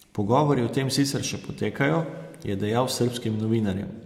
Pogovori o tem sicer še potekajo, je dejal srbskim novinarjem.